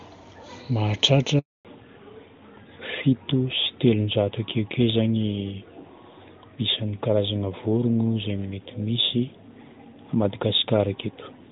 Mahatratra fito sy telonjato akekeo zagny isan'ny karazagna vorogno zay mety misy Madagasikara aketo.